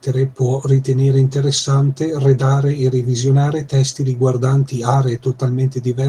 Lettere può ritenere interessante redare e revisionare testi riguardanti aree totalmente diverse